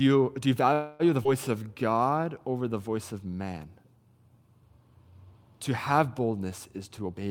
you, do you value the voice of God over the voice of man? To have boldness is to obey